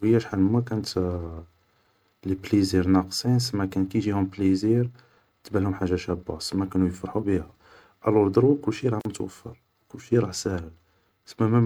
هي شحال ما كانت لي بليزير ناقصين, سما كان كي يجيهم بليزير تبانلهم حاجة شابة, سما كانو يفرحو بيها, الور دروك كلشي راه متوفر كلشي راه ساهل سما مام